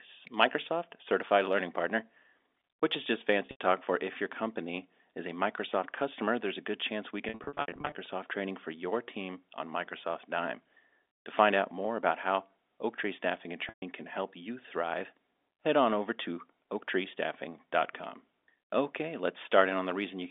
Microsoft certified learning partner, which is just fancy talk for if your company is a Microsoft customer, there's a good chance we can provide Microsoft training for your team on Microsoft's dime. To find out more about how Oaktree Staffing and Training can help you thrive, head on over to oaktreestaffing.com. Okay, let's start in on the reason you